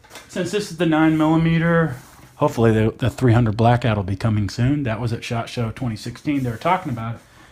Since this is the 9 millimeter, hopefully the, the 300 blackout will be coming soon. That was at SHOT Show 2016. They were talking about it.